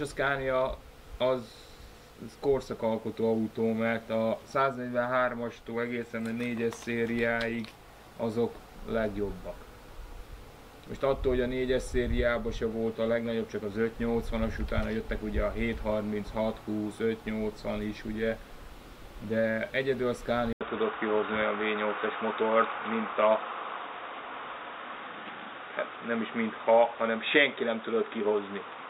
a Scania az az korszakalkotó autó, mert a 143-astól egészen a 4-es szériáig azok legjobbak. Most attól, hogy a 4-es szériában se volt a legnagyobb, csak az 580-as, utána jöttek ugye a 736, 20, 580 is ugye, de egyedül a Scania tudott kihozni olyan v 8 es motort, mint a hát nem is mint ha, hanem senki nem tudott kihozni.